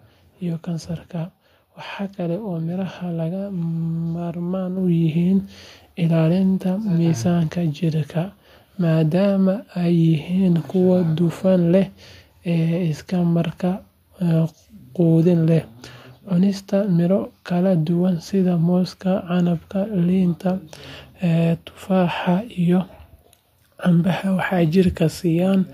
iyo kansarka. Waxaa kale oo miraha lagama maarmaan u yihiin ilaalinta miisaanka jirka, maadaama ay yihiin kuwo dufan yar leh isla markaana quudin leh. Cunista miro kala duwan sida mooska, canabka, liinta, tufaaxa iyo cambaha waxay jirka siisaa